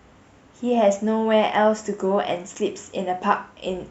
he has nowhere else to go and sleeps in a park in